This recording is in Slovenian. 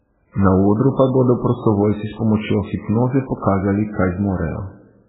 Na odru pa bodo prostovoljci s pomočjo hipnoze pokazali, kaj zmorejo.